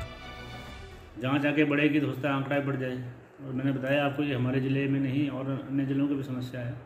जहाँ जाके बढ़ेगी तो उसका आंकड़ा बढ़ जाए और मैंने बताया आपको ये हमारे ज़िले में नहीं और अन्य ज़िलों की भी समस्या है